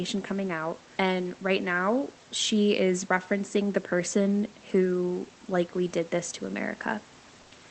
coming out. And right now, she is referencing the person who likely did this to America.